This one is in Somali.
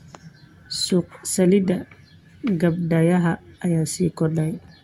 Suuqa saliidda gabbaldayaha ayaa sii kordhaya.